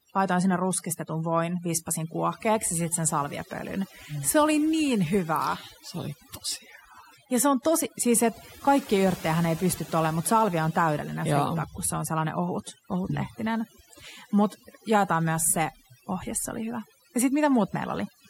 laitoin sinne ruskistetun voin, vispasin kuohkeeksi ja sitten sen salviapölyn. Mm. Se oli niin hyvää. Se oli tosi hyvää. Ja se on tosi, siis että kaikki yrttejähän ei pysty olemaan, mutta salvia on täydellinen frittaa, kun se on sellainen ohut, ohut lehtinen. Mutta jaetaan myös se ohje, se oli hyvä. Ja sitten mitä muut meillä oli?